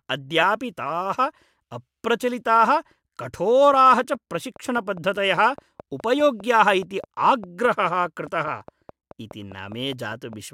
अद्यापि ताः अप्रचलिताः कठोराः च प्रशिक्षणपद्धतयः उपयोग्याः इति आग्रहः कृतः इति न मे जातु